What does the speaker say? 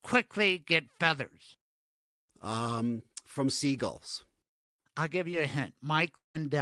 quickly get feathers? Um, from seagulls. I'll give you a hint Mike Lindell.